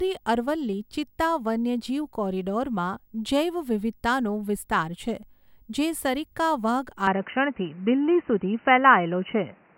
અરવલ્લી ચિત્તા વન્યજીવ કૉરિડૉરમાં જૈવવિવિધતાનો વિસ્તાર છે, જે સરિસ્કા વાઘ આરક્ષણથી દિલ્હી સુધી ફેલાયેલો છે.